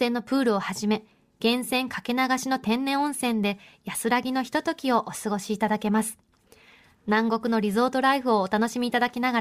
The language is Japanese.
泉のプールをはじめ、源泉かけ流しの天然温泉で安らぎのひとときをお過ごしいただけます。南国のリゾートライフをお楽しみいただきなが